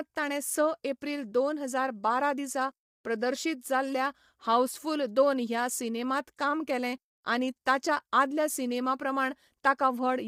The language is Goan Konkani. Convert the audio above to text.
ताणें स एप्रील दोन हजार बारा दिसा प्रदर्शीत जाल्ल्या हाऊसफुल दोन ह्या सिनेमांत काम केलें आनी ताच्या आदल्या सिनेमा प्रमाण ताका व्हड